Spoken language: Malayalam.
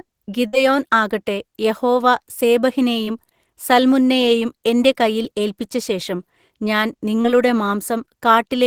ഗിദെയോൻ ആകട്ടെ യഹോവ സേബഹിനെയും സൽമുന്നയെയും എന്റെ കയ്യിൽ ഏല്പിച്ചശേഷം ഞാൻ നിങ്ങളുടെ മാംസം കാട്ടിലെ